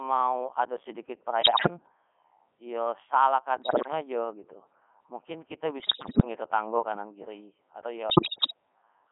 mau ado sedikit peraayaan iyo se ala kadarnyo sajo gitu, mungkin kito bisa ngundang yo tetanggo yo kanan kiri. atau yo